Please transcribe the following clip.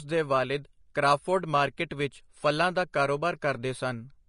ਦੇ ਵਾਲਿਦ Crawford market ਵਿਚ ਫਲਾਂ ਦਾ ਕਾਰੋਬਾਰ ਕਰਦੇ ਸਨ.